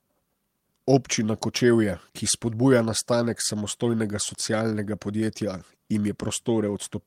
Občina Kočevje, ki spodbuja nastanek samostojnega socialnega podjetja, jim je prostore